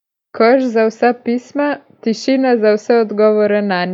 Koš za vsa pisma, tišina za vse odgovore nanje.